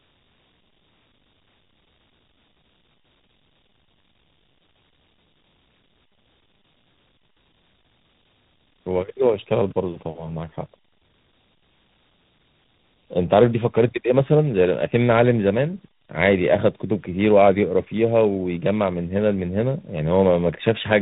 هو أكيد هو اشتغل برضه طبعا معاك حق انت عارف دي فكرتني بايه مثلا زي لما اكن عالم زمان عادي اخد كتب كتير وقعد يقرا فيها ويجمع من هنا لمن هنا يعني هو ما ما اكتشفش حاجه